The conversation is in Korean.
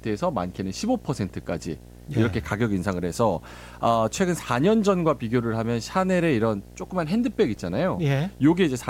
많게는 15%까지 예. 이렇게 예. 가격 인상을 해서 어, 최근 4년 전과 비교를 하면 샤넬의 이런 조그만 핸드백 있잖아요. 예. 요게 이제